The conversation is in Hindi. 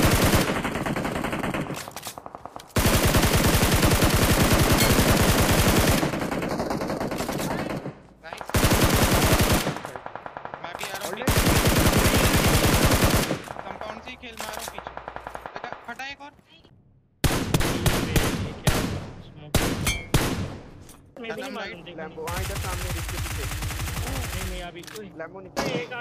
कंपाउंड से खेल मारो पीछे अच्छा, हटा एक और मैं भी मार दूंगा लैम्बो हां इधर सामने रिस्क के पीछे नहीं नहीं अभी लैम्बो तो निकल एक आ